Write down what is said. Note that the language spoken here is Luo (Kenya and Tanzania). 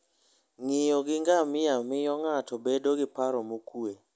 Ng'iyo gi ngamia miyo ng'ato bedo gi paro mokuwe.